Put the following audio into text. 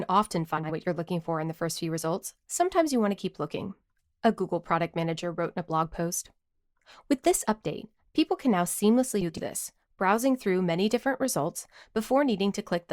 often find what you're looking for in the first few results, sometimes you want to keep looking a Google product manager wrote in a blog post. With this update, people can now seamlessly do this, browsing through many different results before needing to click